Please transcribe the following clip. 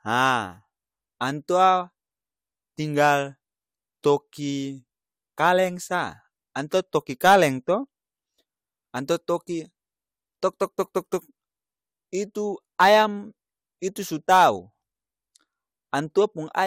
Ha antua tinggal toki kaleng sa. Antua toki kaleng to, antua toki tuk tuk tuk tuk tuk, itu ayam itu su tau. Antua pung